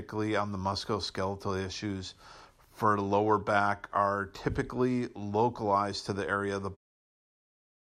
on the musculoskeletal issues for lower back are typically localized to the area of the body